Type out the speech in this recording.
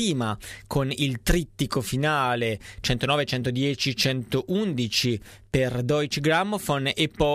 prima, con il trittico finale 109, 110, 111 per Deutsche Grammophon e